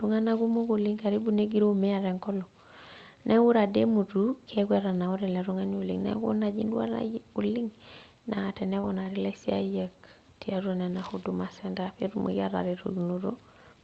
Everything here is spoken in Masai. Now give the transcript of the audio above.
iltunganak kumok karibu negiroo mia tenkolong'. Neeku ore ade emutu keeku etanaure ele tungani oleng',neeku ore naai enduaata ai oleng' naa teneponari ilasiayiak tiatua ina huduma center peetumoki ataretokinoto